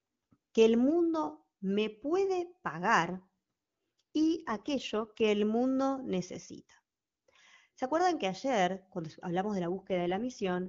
que el mundo me puede pagar y aquello que el mundo necesita. ¿Se acuerdan que ayer, cuando hablamos de la búsqueda de la misión,